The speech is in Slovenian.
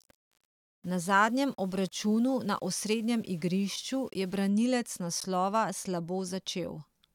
Na zadnjem obračunu na osrednjem igrišču je branilec naslova slabo začel.